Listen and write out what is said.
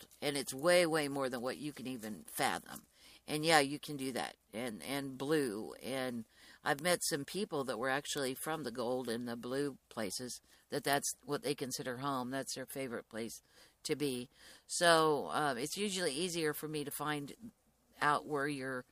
and it's way way more than what you can even fathom. And yeah, you can do that. And and blue and I've met some people that were actually from the gold and the blue places that that's what they consider home. That's their favorite place to be. So um, it's usually easier for me to find out where you're,